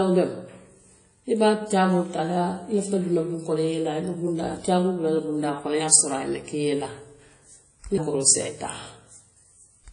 lewube loŋ, i be a caaboo taa la i lafita duŋ na buŋo kono, i ye i laa i ye bundaa i ye caaboo bula bundaa la i ye soroŋ a ye naki i ye i laa, i ye a koroose a ye taa.